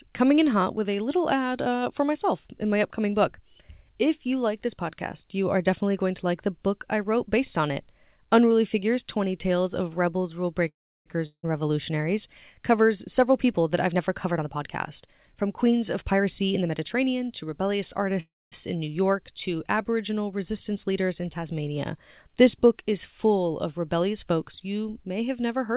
coming in hot with a little ad uh, for myself in my upcoming book. If you like this podcast, you are definitely going to like the book I wrote based on it. Unruly Figures 20 Tales of Rebels, Rule Breakers, Revolutionaries covers several people that I've never covered on the podcast. From queens of piracy in the Mediterranean to rebellious artists in New York to Aboriginal resistance leaders in Tasmania, this book is full of rebellious folks you may have never heard